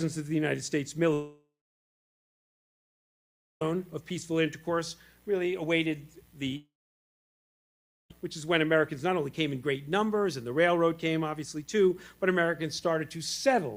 of the United States military breakdown of peaceful intercourse really awaited the which is when Americans not only came in great numbers, and the railroad came obviously too, but Americans started to settle